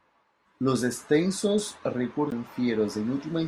Los extensos recursos financieros en última